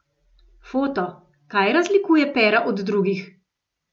Foto: "Kaj razlikuje Pera od drugih?